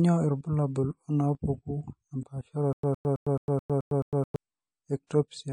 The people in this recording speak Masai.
irbulabul onaapuku empaasharoto (eEctopia